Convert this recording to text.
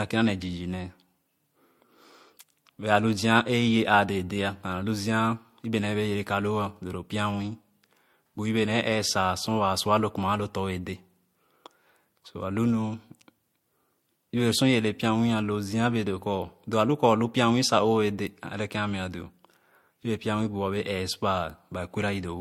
kina nee zii zii nee bee alu zia i wee aa dee and alu zia yebe nee wee yere ka loo ale pya nwii bu yebe nee ee èèh sa o su a lo kuma otɔ̃ wee dèè so alu nu yebe lo sor i bee le pya nwii lo zia bee doo kor lo a lu kur olu pya muwii sa o bee dee sa ere kim meah doo yebe pya nwii bũ-wa bee eëh sor ba kuerai doo-wo